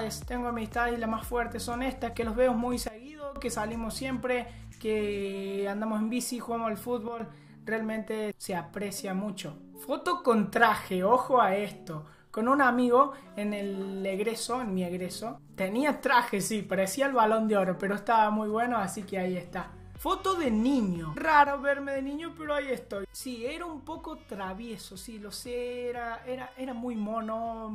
tengo amistades y las más fuertes son estas, que los veo muy seguido, que salimos siempre, que andamos en bici, jugamos al fútbol, realmente se aprecia mucho. Foto con traje, ojo a esto. Con un amigo en el egreso, en mi egreso, tenía traje, sí, parecía el balón de oro, pero estaba muy bueno, así que ahí está. Foto de niño. Raro verme de niño, pero ahí estoy. Sí, era un poco travieso, sí, lo sé, era, era, muy mono,